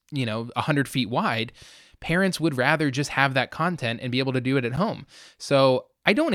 you know, 100 feet wide, parents would rather just have that content and be able to do it at home. So I don't